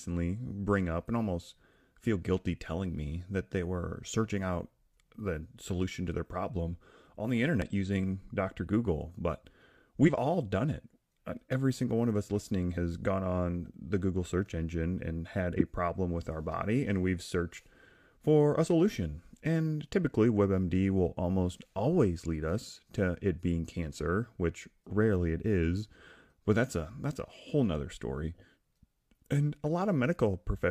recently bring up and almost feel guilty telling me that they were searching out the solution to their problem on the internet using Dr. Google, but we've all done it. Uh, every single one of us listening has gone on the Google search engine and had a problem with our body, and we've searched for a solution. And typically, WebMD will almost always lead us to it being cancer, which rarely it is. But that's a that's a whole nother story. And a lot of medical